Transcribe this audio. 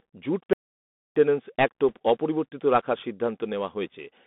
jute maintenance অ্যাক্টও অপরিবর্তিত রাখার সিদ্ধান্ত নেওয়া হয়েছে